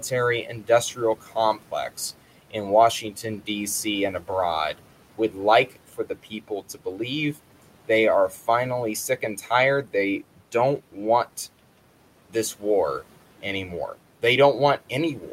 military industrial complex in Washington, D.C., and abroad would like for the people to believe, they are finally sick and tired. They don't want this war anymore. They don't want any